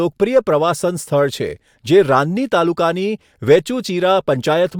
લોકપ્રિય પ્રવાસન સ્થળ છે, જે રાન્ની તાલુકાની વેચૂચિરા પંચાયતમાં